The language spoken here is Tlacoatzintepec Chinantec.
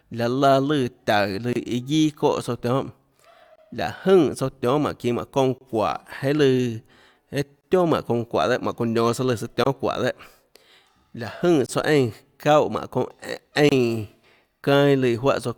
laå laã lùã taùå lùã iã guiâ çóhã tsouã tionhâ láhå jønè tsouã tionhâmánhå çinå mánhå çounã çuáhå jeinhâ lùã eâ tionà mánhå çounã çuáhå dehâ mánhå çounã nionå tsøã lùã søã tionhâ çuáhå dehâ láå jønè tsouã eínã çaúhã mánhå eínã çanâ iã lùã juáhã tsouã